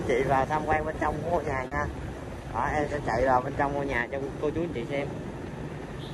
chị vào tham quan bên trong của ngôi nhà nha đó, em sẽ chạy vào bên trong ngôi nhà cho cô chú anh chị xem